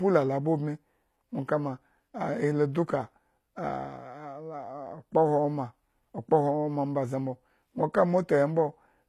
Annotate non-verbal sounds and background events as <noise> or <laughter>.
pula alo abaubmi nwo kama. ahi lo duka <hesitation> okpohwo awo ma, okpohwo awo ma ombaze mbo. nwo ka moto he mbo